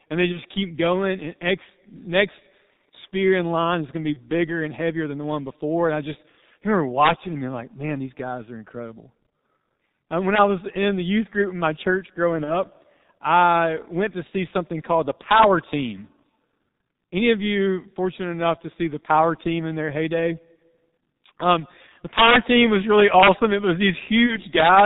and they just keep going. And ex, next sphere in line is going to be bigger and heavier than the one before. And I just I remember watching and being like, man, these guys are incredible. And when I was in the youth group in my church growing up, I went to see something called the Power Team. Any of you fortunate enough to see the Power Team in their heyday? Um, the power team was really awesome. It was these huge guys